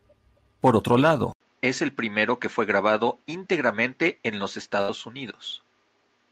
Por otro lado, es el primero que fue grabado íntegramente en los Estados Unidos.